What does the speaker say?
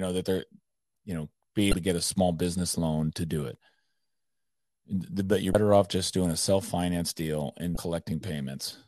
know that they're you know be to get a small business loan to do it. But you're better off just doing a self finance deal and collecting payments